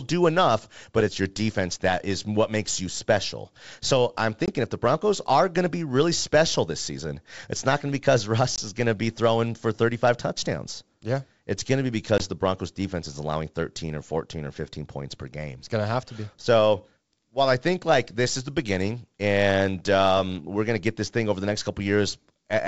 do enough, but it's your defense that is what makes you special. So I'm thinking if the Broncos are going to be really special this season, it's not going to be because Russ is going to be throwing for 35 touchdowns. Yeah it's going to be because the Broncos defense is allowing 13 or 14 or 15 points per game. It's going to have to be. So while I think like this is the beginning and um, we're going to get this thing over the next couple years at,